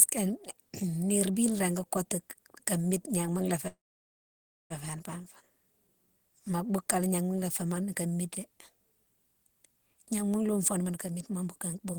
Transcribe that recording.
ce que nire bine régui kotou ka mide gnama la féfé fo ringhe, ma boukalé gnama la fémone ka midé, gnama loume fani mone ka mide ma bouni